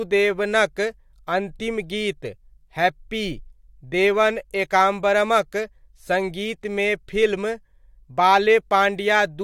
वासुदेवनक अन्तिम गीत 'हैप्पी' देवन एकाम्बरमक सङ्गीतमे फिल्म 'बाले पाण्डिया'